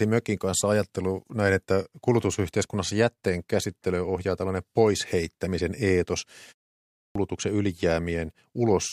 Mökin kanssa ajattelu näin, että kulutusyhteiskunnassa jätteen käsittely ohjaa tällainen poisheittämisen eetos, kulutuksen ylijäämien ulos